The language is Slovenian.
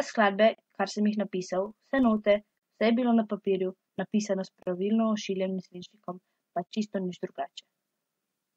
skladbe, kar sem jih napisal, vse note, vse je bilo na papirju, napisano s pravilno ošiljenim svinčnikom, pa čisto nič drugače.